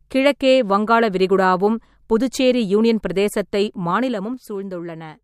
கிழக்கே வங்காள விரிகுடாவும், புதுச்சேரி யூனியன் பிரதேசத்தை மாநிலமும் சூழ்ந்துள்ளன.